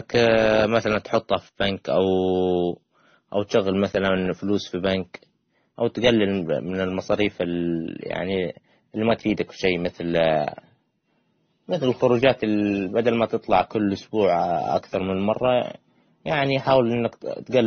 مثلا تحطها فى بنك أو تشغل مثلاً الفلوس فى بنك ، أو تقلل من المصاريف اللى ما تفيدك فى شى مثل -مثل الخروجات اللى بدل ما تطلع كل أسبوع أكثر من مرة ، يعنى حاول إنك تقلل